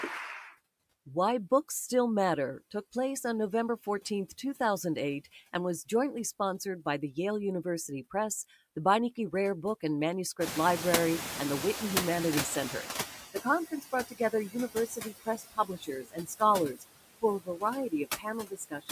Why Books Still Matter took place on November 14, 2008, and was jointly sponsored by the Yale University Press, the Beinecke Rare Book and Manuscript Library, and the Whitney Humanities Center. The conference brought together university press publishers and scholars for a variety of panel discussions